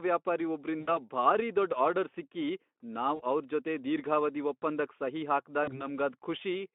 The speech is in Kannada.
ವ್ಯಾಪಾರಿ ಒಬ್ರಿಂದ ಭಾರಿ ದೊಡ್ ಆರ್ಡರ್ ಸಿಕ್ಕಿ, ನಾವ್ ಅವ್ರ್ ಜೊತೆ ದೀರ್ಘಾವಧಿ ಒಪ್ಪಂದಕ್ ಸಹಿ ಹಾಕ್ದಾಗ್ ನಮ್ಗಾದ್ ಖುಷಿ